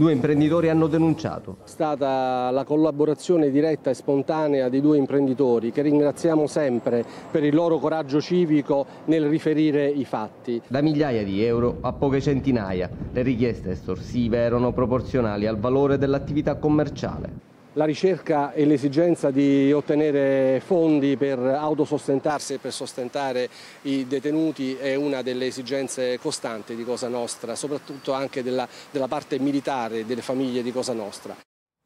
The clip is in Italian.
due imprenditori hanno denunciato. È stata la collaborazione diretta e spontanea di due imprenditori che ringraziamo sempre per il loro coraggio civico nel riferire i fatti. Da migliaia di euro a poche centinaia le richieste richieste estorsive erano proporzionali al valore dell'attività commerciale. La ricerca e l'esigenza di ottenere fondi per autosostentarsi e per sostentare i detenuti è una delle esigenze costanti di Cosa Nostra, soprattutto anche della, della parte militare delle famiglie di Cosa Nostra.